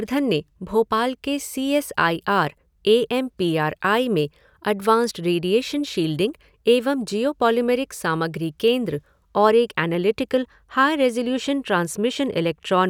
ने भोपाल के C S I R, A M P R I में एडवांस्ड रेडिएशन शील्डिंग एवं जिओपोलिमेरिक सामग्री केन्द्र और एक analytical high resolution transmission electron